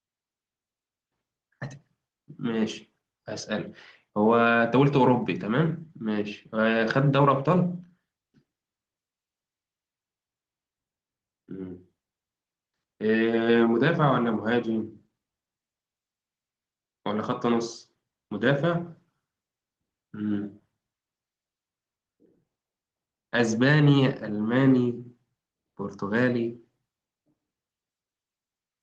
ماشي أسأل هو أنت قلت أوروبي تمام ماشي آه، خد دوري أبطال آه، مدافع ولا مهاجم ولا خط نص مدافع مم. اسباني الماني برتغالي